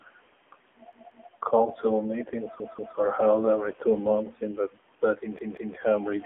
Council meetings are held every two months in the Beddingham Reading